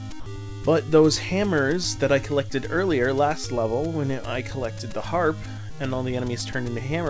But those hammers that I collected earlier, last level, when I collected the harp, and all the enemies turned into hammers,